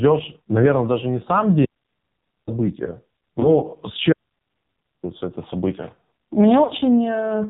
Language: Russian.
ждешь, наверное, даже не сам день, событие. Ну, с чем ассоциируется, это событие? Мне очень э,